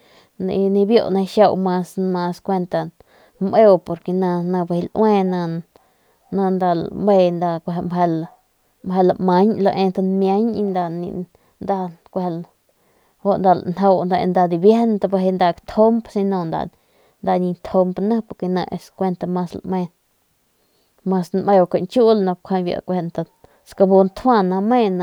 y nibiu nijiy xiau mas kuent meu ni nda lame ni nda lamañ y nda lanjau nda dibiejent bijiy nda gatjump si no nda ni ntjump skamu ntjua.